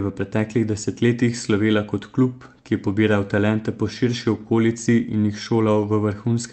v preteklih desetletjih slovela kot klub, ki je pobiral talente po širši okolici in jih šolal v vrhunske